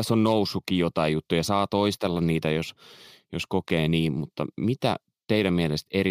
tässä on noussutkin jotain juttuja, saa toistella niitä, jos, jos kokee niin, mutta mitä teidän mielestä